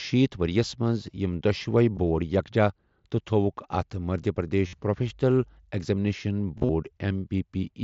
دُشیٖتھ ؤرۍ یَس منٛز یِمۍ دۄشوٕے بورڈ یکجا تہٕ تھوٚوُکھ اَتھ Madhya Pradesh professional examination board M P P